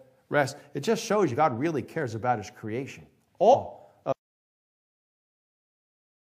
rest. It just shows you God really cares about His creation, all of